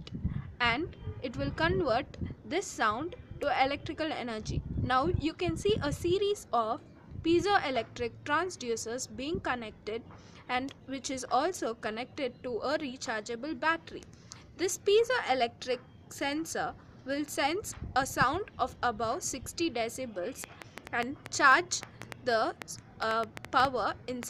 and it will convert this sound to electrical energy. Now you can see a series of piezoelectric transducers being connected and which is also connected to a rechargeable battery. This piezoelectric sensor will sense a sound of above 60 decibels and charge the uh, power inside